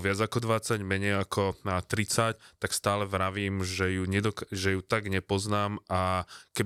viac ako 20, menej ako na 30, tak stále vravím, že ju, nedok- že ju tak nepoznám a